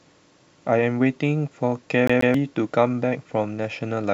I am waiting for Kerry to come back from National